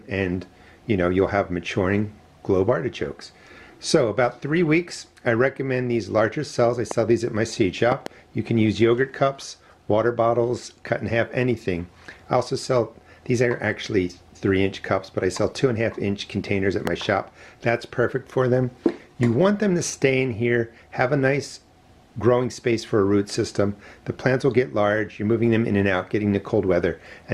and you know, you'll have maturing globe artichokes. So about three weeks, I recommend these larger cells. I sell these at my seed shop. You can use yogurt cups, water bottles, cut in half, anything. I also sell, these are actually three inch cups, but I sell two and a half inch containers at my shop. That's perfect for them. You want them to stay in here, have a nice growing space for a root system. The plants will get large, you're moving them in and out, getting the cold weather, and